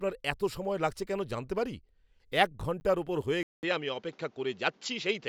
আপনার এত সময় লাগছে কেন জানতে পারি? এক ঘণ্টার ওপর হয়ে গেছে আমি অপেক্ষা করেই যাচ্ছি সেই